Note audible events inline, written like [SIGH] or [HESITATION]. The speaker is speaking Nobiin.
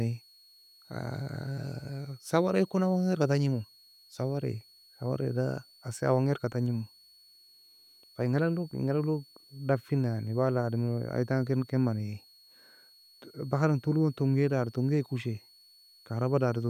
mani, [HESITATION] sawary kon awan gerka tagnimu, sawary e sawary دا asi awan gerka tagnimu. Fa en galag lo enga alag log dafina yani, balla ademri aitanga ken ken maney. Baharin toule gon tongay dari, tongay eka ushae, كهرباء darie